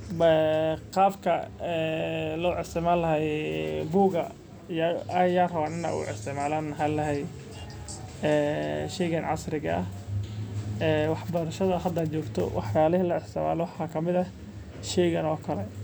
sida qaabka buuga camal ayaa larabaa in loo isticmaala.